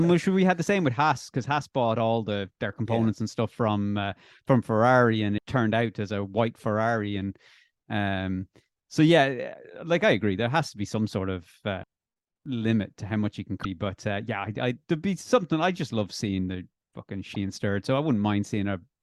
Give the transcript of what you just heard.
and we sure we had the same with Haas because Haas bought all the their components yeah. and stuff from uh, from Ferrari, and turned out as a white Ferrari, and um, so yeah, like I agree, there has to be some sort of uh, limit to how much you can copy. But uh, yeah, I, I, there'd be something I just love seeing the fucking shit being stirred. So I wouldn't mind seeing a